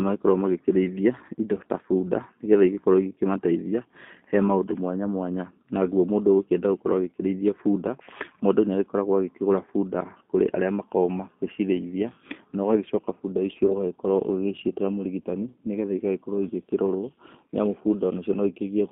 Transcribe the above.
nĩmakoragwo magĩkĩrĩithia indo ta bunda nĩgetha igĩkorwo igĩmateithia, he maũndũ mwanya mwanya naguo mũndũ ũgũkĩenda agĩkĩrĩithia bunda mũndũ nĩagĩkoragwo agĩkĩgũra bunda kũrĩ arĩa makoragwo magĩcirĩithia. Na ũgagĩcoka bunda icio ũgagĩkorwo ũgĩciĩtĩra mũrigitani nĩgetha igagĩkorwo ĩkĩrorwo. Nĩamu bunda onacio nĩikĩgĩagwo